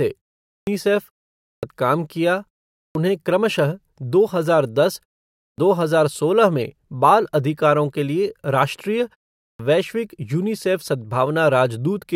UNICEF काम किया उन्हें क्रमशः दो हज़ार दस दो हज़ार सोलह में बाल अधिकारों के लिए राष्ट्रीय वैश्विक यूनिसेफ़ सद्भावना राजदूत के